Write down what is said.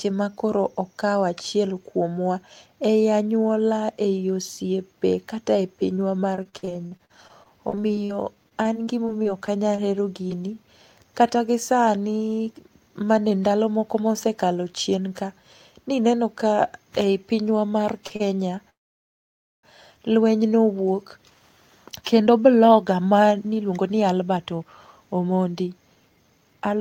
ma koro oawo achiel kuomwa ei anyuola kata ei oyiepe kata e pinywa mar Kenya. An gima omiyo ok anyal hero gini kata gisani endalo moko mosekalo chien ka, nine ka ei pinywa mar Kenya lweny nowuok kendo blogger maniluongo ni Albert Omondi,